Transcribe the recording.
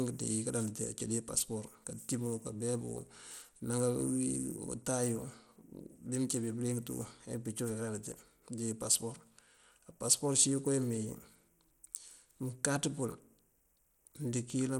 dí káandantite cí ngun dí pasëpor: kátim, káabeebu ná utáyu, bim cí bí bëliyëng tú ayá impicá dí indáandite dí iyi pasëpor. Pasëpor cíyun kowí uwí meewí mëënkáaţ pël, ndiŋ yëlan